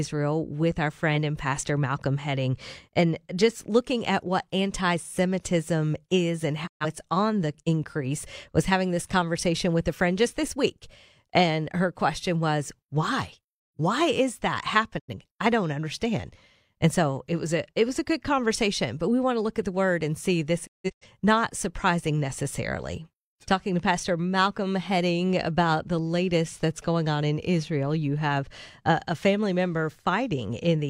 Israel with our friend and pastor Malcolm Hedding and just looking at what anti Semitism is and how it's on the increase. I was having this conversation with a friend just this week. And her question was, why? Why is that happening? I don't understand. And so it was a it was a good conversation, but we want to look at the word and see this is not surprising necessarily talking to Pastor Malcolm Hedding about the latest that's going on in Israel. You have a family member fighting in the